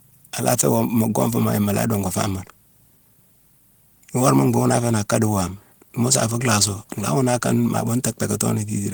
a la fé wo-mu gwonfuma yéma la dungu famoni. Ni worama mbhuughune na afé ni a kade wame, ni mu sa fu lhaaso, nlhaa buughune akane ma bunta bhéckatoni tiitane.